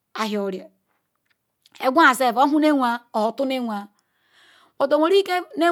ohia oria, eqwaseetvohunyewea oyotubnye-wea butcoerike